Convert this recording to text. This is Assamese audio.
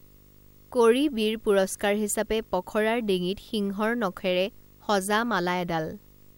কৰি বীৰ পুৰস্কাৰ হিচাবে পখৰাৰ ডিঙিত সিংহৰ নখৰে সজা মালা এডাল